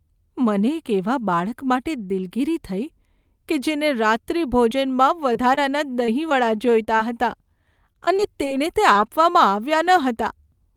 મને એક એવા બાળક માટે દિલગીરી થઈ કે જેને રાત્રિભોજનમાં વધારાના દહીં વડા જોઈતા હતા અને તેને તે આપવામાં આવ્યા ન હતા.